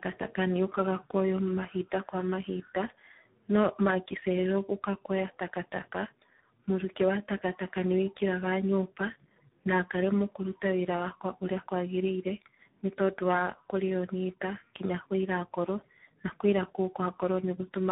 takataka nĩ yũkaga kuoyo mahinda kwa mahinda, no mangĩcererwo gũka kuoya takataka, mũrukĩ wa takataka nĩ wĩingĩraga nyũmba, na ngaremwo kũruta wĩra wakwa ũríĩ kwagĩrĩire, nĩ tondũ wa kũrĩo nĩ nda, nginya kũira ngoro, na kũira kũu kwa ngoro nĩ gũtũmaga